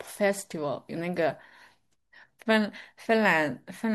Festival，有那个芬芬兰芬